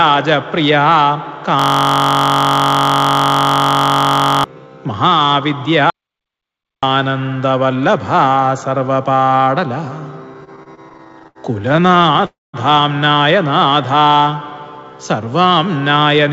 കാമരാജപ്രിയ മഹാവിദ്യ ശിവാനന്ദവല്ലഭ സർവപാടല കുലനാഥാംനായ നാഥ സർവാംനായ